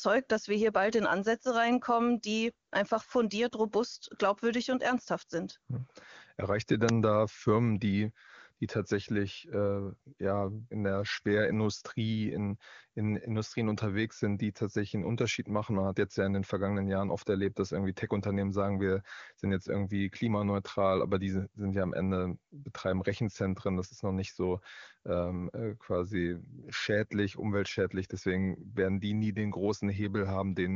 überzeugt, dass wir hier bald in Ansätze reinkommen, die einfach fundiert, robust, glaubwürdig und ernsthaft sind. Hm. Erreicht ihr denn da Firmen, die, die tatsächlich äh, ja, in der Schwerindustrie, in, in Industrien unterwegs sind, die tatsächlich einen Unterschied machen? Man hat jetzt ja in den vergangenen Jahren oft erlebt, dass irgendwie Tech-Unternehmen sagen, wir sind jetzt irgendwie klimaneutral, aber die sind ja am Ende betreiben Rechenzentren, das ist noch nicht so ähm, äh, quasi schädlich, umweltschädlich, deswegen werden die nie den großen Hebel haben, den